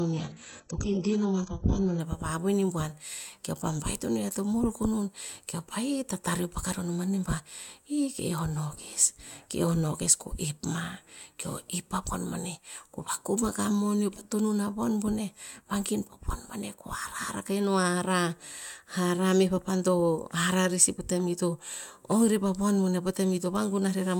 niah. To keh deh noman pa toawania pa vawoeni buan. Keo pa baitonia to moroko non keo pa tatareop mani ba. keo noh kes- keo noh kes, keo oep ma, keo oep akuh mani, keo vakong akah a monio pa tonuno von boneh. hara- hara meoh papan to hara reh sih po tem ito ong rer po von boneh. Po tem ito vagunah rer a